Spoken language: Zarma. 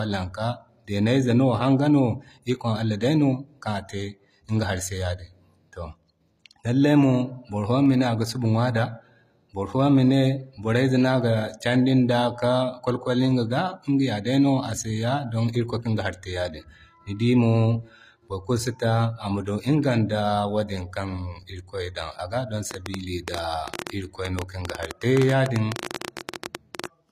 follanka. Dannayze no hanga no ikon allah day no kan ate ŋga hari se yadin. To lallai mo boro yaŋ ga ne aga subu ŋwa da, boro foyaŋ ga ne borayze no aga candin da ka kwalkwalin iŋga ga, ŋga yaday no ase ya. Ni diimo boro kulu sita ama du ŋgan da wadin kan irikoy dan aga don sabilin da irikoy no kan ga hari te yaadin